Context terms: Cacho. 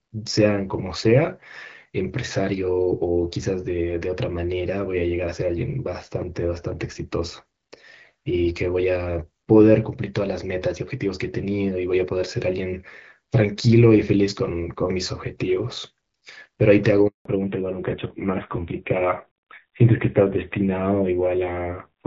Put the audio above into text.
sean como sea, empresario o quizás de, de otra manera, voy a llegar a ser alguien bastante, bastante exitoso y que voy a poder cumplir todas las metas y objetivos que he tenido y voy a poder ser alguien tranquilo y feliz con, con mis objetivos. Pero ahí te hago pregunta igual un cacho más complicada. ¿Sientes que estás destinado igual a